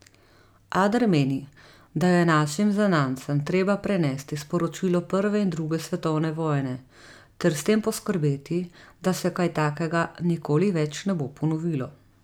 Ader meni, da je našim zanamcem treba prenesti sporočilo prve in druge svetovne vojne ter s tem poskrbeti, da se kaj takega nikoli več ne bo ponovilo.